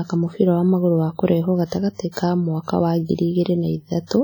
mũbira wa magũrũ wa kũrehuo gatagatĩ ka mwaka wa ngiri igĩrĩ na ithatũ